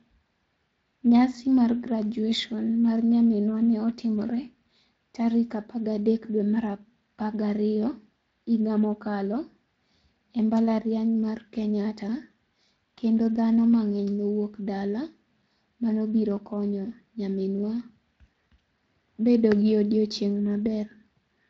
nyasi mar graduation mar nyaminwa ne otimore tarik apar ga dek dwe mar apar gariyo higa mokalo embalariany mar kenyatta kendo dhano mangeny nowuok dala manobiro konyo nyaminwa bedo gi odiochieng maber,